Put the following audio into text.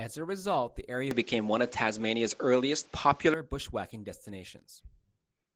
As a result, the area became one of Tasmania's earliest popular bushwalking destinations.